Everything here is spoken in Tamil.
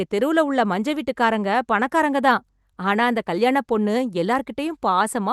தெருல உள்ள மஞ்ச வீட்டுக்காரங்க பணக்காரங்க தான், ஆனா அந்த கல்யாணப் பொண்ணு எல்லார்கிட்டயும் பாசமா